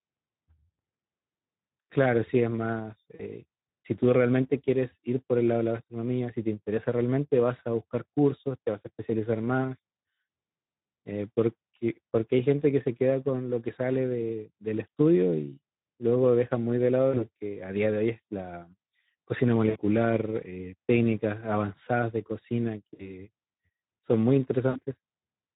Claro, sí, es más, eh, si tú realmente quieres ir por el lado de la gastronomía, si te interesa realmente, vas a buscar cursos, te vas a especializar más Eh, porque, porque hay gente que se queda con lo que sale de, del estudio y luego deja muy de lado que a día de hoy es la cocina molecular, eh, técnicas avanzadas de cocina que son muy interesantes,